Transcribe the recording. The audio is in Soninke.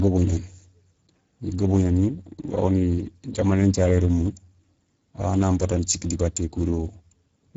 guébé gnani, i gobo gnani bawoni diamanen thiaré remou, a ya na npatanta siki di batté, kou do